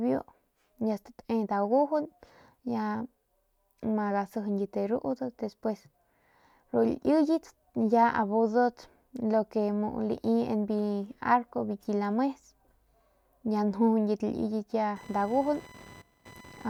ya state dagujun ya ma gasijiñat de rudat despues ru liyet ya abudat en lo que lai biu arco biu ki lames ya njujuñyit liyet ya dagujun